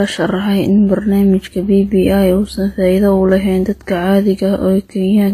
sharaxay in barnaamijka BBI uusan faa'iido u lahayn dadka caadiga ah ee Kenyaanka